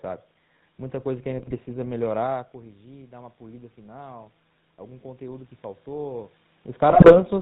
sabe? Muita coisa que ainda precisa melhorar, corrigir, dar uma polida final, algum conteúdo que faltou. E os caras lançam